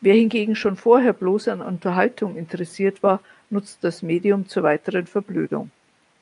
Wer hingegen schon vorher bloß an Unterhaltung interessiert war, nutzt das Medium zur weiteren Verblödung.